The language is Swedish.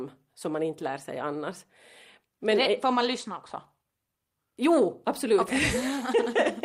som man inte lär sig annars. Men, det, får man lyssna också? Jo, absolut! Okay.